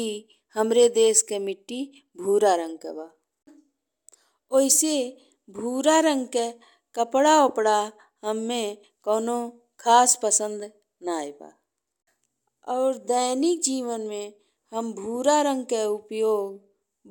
हमर देश के मिट्टी भूरा रंग के बा। ओइसे भूरा रंग के कपड़ा ओपड़ा हम्मे कवनो खास पसंद नाहीं बा और दैनिक जीवन में हम भूरा रंग के उपयोग